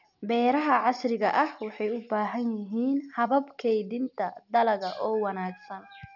Beeraha casriga ahi waxay u baahan yihiin habab kaydinta dalagga oo wanaagsan.